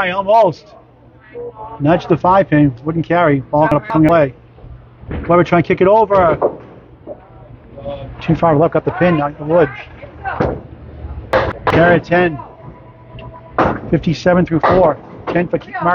almost. Nudge the five pin, wouldn't carry. Ball coming out of play. Webber trying to kick it over. Too far left, got the pin, not the wood. Garrett 10. 57 through 4. 10 for Mark